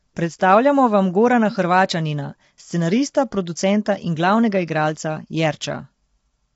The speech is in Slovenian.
Predstavljamo vam Gorana Hrvaćanina, scenarista, producenta in glavnega igralca, Jerča.